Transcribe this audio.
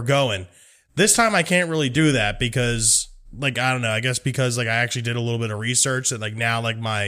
going. This time I can't really do that because like I don't know, I guess because like I actually did a little bit of research that like now like my